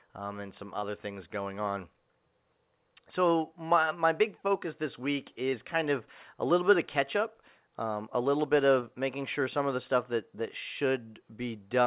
um, and some other things going on so my, my big focus this week is kind of a little bit of catch up um, a little bit of making sure some of the stuff that, that should be